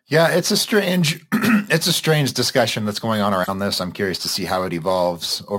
Yeah, it's a strange it's a strange discussion that's going on around this. I'm curious to see how it evolves over